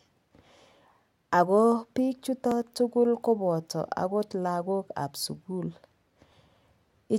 ako biichuto tukul koboto akot lakok ab sukul